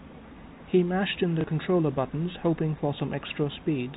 He mashed in the controller buttons, hoping for some extra speed.